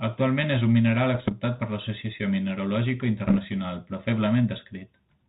Actualment és un mineral acceptat per l'Associació Mineralògica Internacional però feblement descrit.